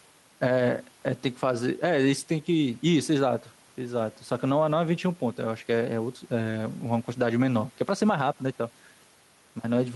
É, é tem que fazer. É, isso tem que. Isso, exato. Exato. Só que não, é, não é 21 pontos. Eu acho que é, é outro, é uma quantidade menor. Que é pra ser mais rápido, né? mas não é de